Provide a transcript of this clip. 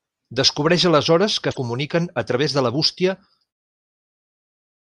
Descobreix aleshores que comuniquen a través de la bústia amb dos anys diferència.